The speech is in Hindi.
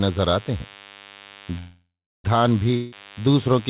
नजर आते हैं धान भी दूसरों की